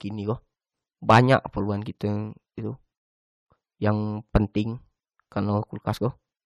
kini ko, banyak keperluan kito yang penting kalo kulkas ko.